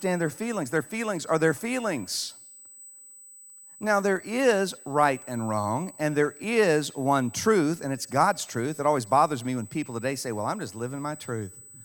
their feelings. Their feelings are their feelings. Now, there is right and wrong, and there is one truth, and it's God's truth. It always bothers me when people today say, Well, I'm just living my truth.